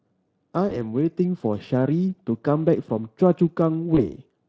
I am waiting for Sharee to come back from Choa Chu Kang Way